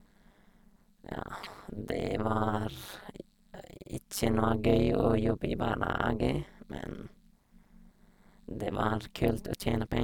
Ja, det var i ikke noe gøy å jobbe i barnehage, men det var kult å tjene